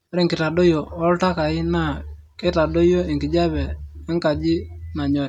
ore enkitadoyio ooltakai na reitadoyio enkijape enkaji nanyori